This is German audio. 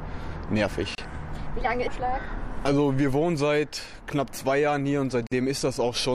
nervig. Wie lange ist Schlag? Also wir wohnen seit knapp zwei Jahren hier und seitdem ist das auch schon